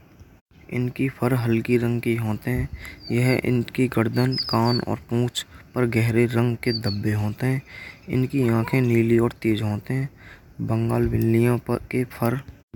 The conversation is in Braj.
इनकी फर हल्के के रंग की होती हैं। यह इनकी गर्दन कान और पूँछ पर गहरे रंग के डब्बे होते हैं। इनकी आँखें नीली और तेज होती हैं। बंगाल बिल्लियों पर के फर